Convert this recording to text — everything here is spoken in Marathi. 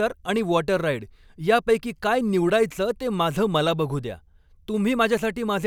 आणि वॉटर राईड यापैकी काय निवडायचं ते माझं मला बघू द्या, तुम्ही माझ्यासाठी माझे